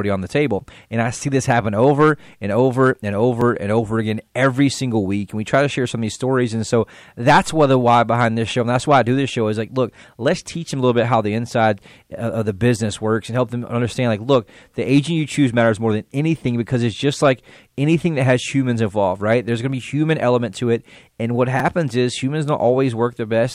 on the table. And I see this happen over and over and over and over again every single week. And we try to share some of these stories. And so that's why the why behind this show. And that's why I do this show is like, look, let's teach them a little bit how the inside uh, of the business works and help them understand, like, look, the agent you choose matters more than anything because it's just like anything that has humans involved, right? There's going to be human element to it. And what happens is humans don't always work their best